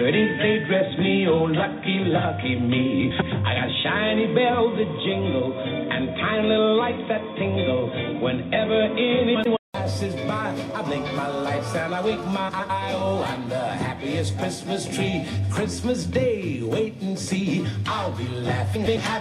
pretty they dress me, oh lucky, lucky me. I got shiny bells that jingle and tiny little lights that tingle. Whenever anyone passes by, I blink my lights and I wink my eye. Oh, I'm the happiest Christmas tree. Christmas Day, wait and see. I'll be laughing